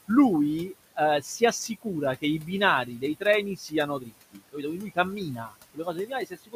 lui uh, si assicura che i binari dei treni siano dritti, capito? Quindi lui cammina sulle cose dei binari e si assicura